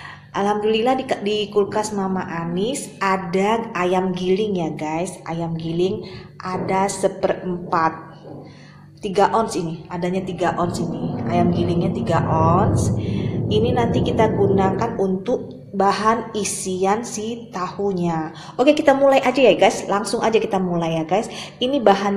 Alhamdulillah di, di kulkas Mama Anis ada ayam giling ya guys ayam giling ada seperempat 3 ons ini adanya 3 ons ini ayam gilingnya 3 ons ini nanti kita gunakan untuk bahan isian si tahunya Oke kita mulai aja ya guys langsung aja kita mulai ya guys ini bahannya